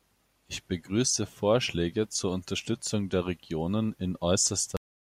Ich begrüße Vorschläge zur Unterstützung der Regionen in äußerster